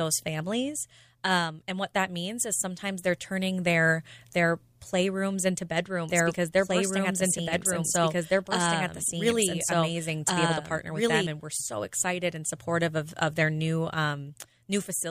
those families. Um, and what that means is sometimes they're turning their their playrooms into bedrooms because they're bursting at the seams. And so, um, really amazing to be able to partner with them. And we're so excited and supportive of, of their new um, new